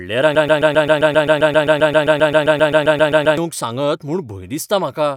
फुडले रांगेंतल्यो येवंक सांगत म्हूण भंय दिसता म्हाका.